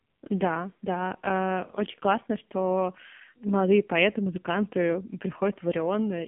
Да, да. А, очень классно, что молодые поэты, музыканты приходят в Орион,